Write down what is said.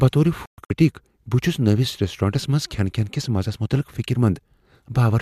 بطور food critic, بہٕ چھس نٔوس ریسٹورینٹس منز کھین کس مزس متعلق فکر مند۔ باورچی